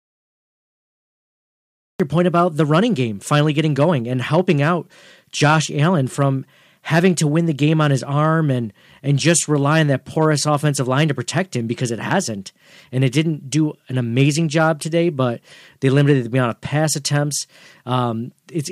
your point about the running game finally getting going and helping out Josh Allen from having to win the game on his arm and and just rely on that porous offensive line to protect him because it hasn't. And it didn't do an amazing job today, but they limited the amount of pass attempts. Um, it's